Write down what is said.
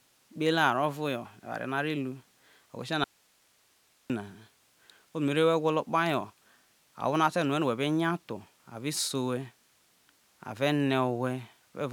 eware ovo eware no are hi owo tio na na ha owho no mere wo egwolo na yo owo no te rue owe no we b nya tho ave se owe ave me owhe ave vo